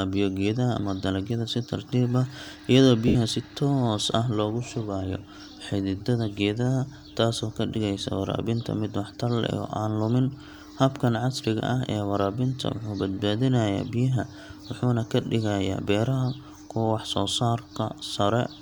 waraabiyo geedaha ama dalagyada si tartiib ah, iyadoo biyaha si toos ah loogu shubayo xididada geedaha, taasoo ka dhigaysa waraabinta mid waxtar leh oo aan lumin. Habkan casriga ah ee waraabinta wuxuu badbaadinayaa biyaha, wuxuuna ka dhigayaa beeraha kuwo wax soo saarka sare